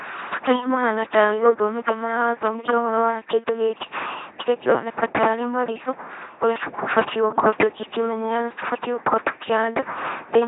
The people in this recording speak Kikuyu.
harĩa mahana tarĩ gũthomithio marathomithio ũhoro wa kĩndũ gĩkĩ, kĩrĩa kĩroneka tarĩ marigũ, ũrĩa tũgũbatiĩ gũkorũo tũgĩkĩmenyerera na tũbatiĩ gũkorũo tũkĩhanda, thĩinĩ